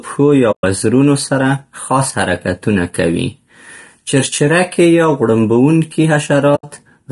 پښو یا وزرونو سره خاص حرکتونه کوي. چرچرکې یا غوړمبونکي حشرات